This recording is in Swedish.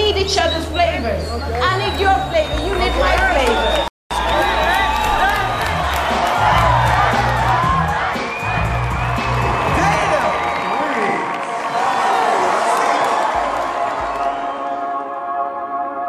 need each other's flavors.